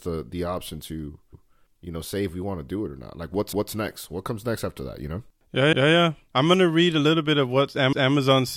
the the option to, you know, say if we want to do it or not. Like, what's next? What comes next after that? You know? Yeah, yeah. I'm gonna read a little bit of what Amazon